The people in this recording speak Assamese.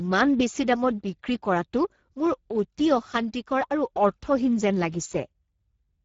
ইমান বেছি দামত বিক্ৰী কৰাটো মোৰ অতি অশান্তিকৰ আৰু অৰ্থহীন যেন লাগিছে।